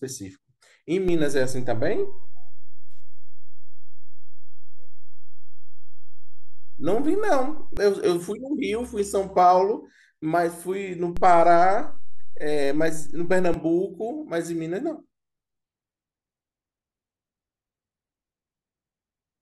específico. Em Minas é assim também? Não vi, não. Eu, eu fui no Rio, fui em São Paulo, mas fui no Pará, é, mas no Pernambuco, mas em Minas não.